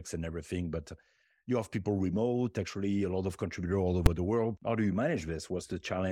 and everything, but you have people remote, actually, a lot of contributors all over the world. How do you manage this? What's the challenge